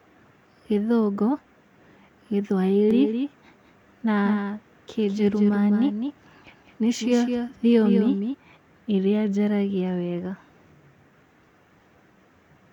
gĩthũngũ, gĩthwaĩri na kĩnjerumani nĩcio thiomi iria njaragia wega.